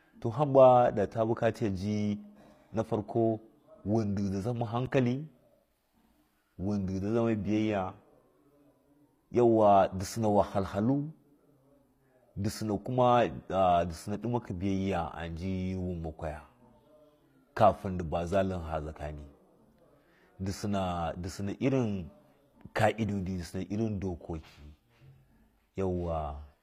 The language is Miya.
To hamba da bukace nafarka ji na farko wun digna zaza mahakili wun ndighazaza ma biyayya yauwa ndi ndi suna wahul halu ndi sina ɗimakɨ biyagya aji wun makaye kafin ndi baza tlin haza kani ndisina disina irin ka idodi ndɨ sina irin dokaki yauwa